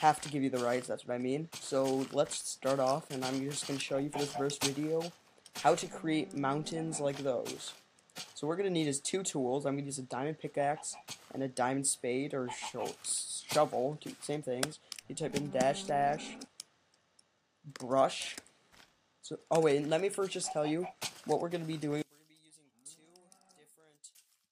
have to give you the rights. That's what I mean. So let's start off, and I'm just going to show you for this first video how to create mountains like those. So we're going to need is two tools. I'm going to use a diamond pickaxe and a diamond spade or sho shovel, two, same things. You type in dash dash brush. So, oh wait, let me first just tell you what we're going to be doing. We're going to be using two different,